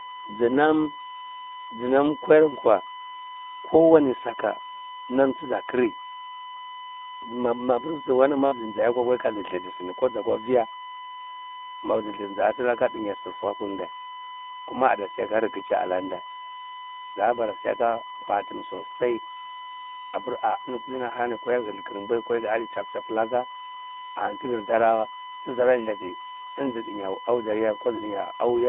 Ɗznam ɗznam nkwarn kwa ko wani saka nam tzakri ma mapr znzi kwani ma znzi akwari kaz sini ko zakwa via mazpr zaya traka ɗnya fakurnɗae kuma aɗ siyaka rikici alan ɗae zabara siyaka batm sosai apr a ini alani kwaiyirr grin grn mbwai kwair grn ani tsapsap laka antigr tara tz tara hyati ini zɗinya auɗar yara ko zɗnya augya